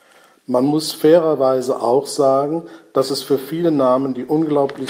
Man muss fairerweise auch sagen, dass es für viele Namen die unglaublichsten